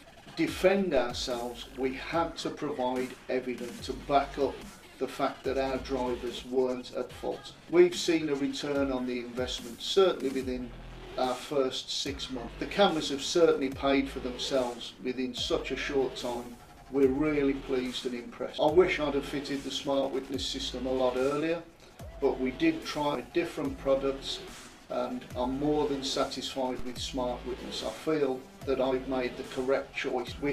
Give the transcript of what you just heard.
defend ourselves, we had to provide evidence to back up the fact that our drivers weren't at fault. We've seen a return on the investment, certainly within our first six months. The cameras have certainly paid for themselves within such a short time. We're really pleased and impressed. I wish I'd have fitted the SmartWitness system a lot earlier, but we did try different products and I'm more than satisfied with SmartWitness. I feel that I've made the correct choice. We